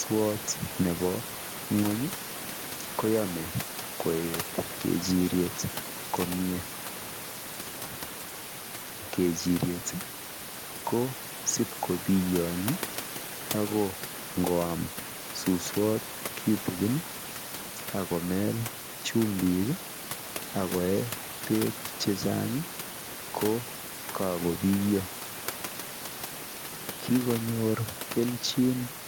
suswoot nebo nwony iih koame koet kechiryet komyee, kechiryet ko siib kobiyonye ago ngwaam suswoot kitigin iih ak komeel chumbik iih ak koee beek chechang iih ko kagobiyo, kigonyoor kelchin